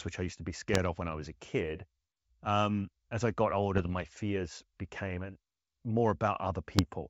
which I used to be scared of when I was a kid. Um, as I got older, my fears became more about other people